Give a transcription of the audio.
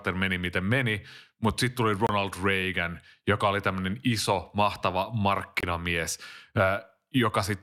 meni miten meni – mutta sitten tuli Ronald Reagan, joka oli tämmöinen iso, mahtava markkinamies, joka sitten